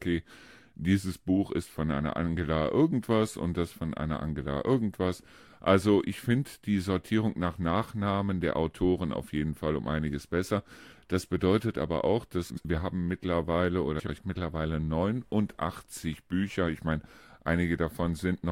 okay, dieses Buch ist von einer Angela irgendwas und das von einer Angela irgendwas. Also ich finde die Sortierung nach Nachnamen der Autoren auf jeden Fall um einiges besser. Das bedeutet aber auch, dass wir haben mittlerweile oder ich habe mittlerweile 89 Bücher. Ich meine, Einige davon sind noch